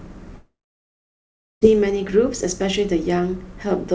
see many groups especially the young help